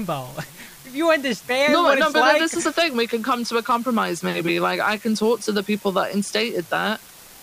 Jimbo. if you understand, no, no, but like... this is the thing. We can come to a compromise, maybe. Like I can talk to the people that instated that